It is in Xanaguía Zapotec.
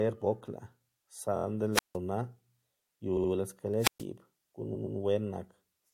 boklar, saꞌnda na yula xkaler giꞌb guꞌn wen nak.